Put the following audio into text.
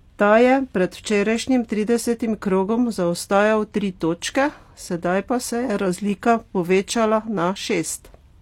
Ta je pred včerajšnjim tridesetim krogom zaostajal tri točke, sedaj pa se je razlika povečala na šest.